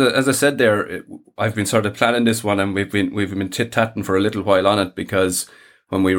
I, as I said there, I've been sort of planning this one, and we've been we've been tit tatting for a little while on it because when we